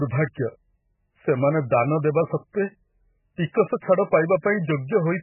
ଦୁର୍ଭାଗ୍ୟ! ସେମାନେ ଦାନ ଦେବା ସତ୍ତ୍ୱେ, ଟିକସ ଛାଡ଼ ପାଇବା ପାଇଁ ଯୋଗ୍ୟ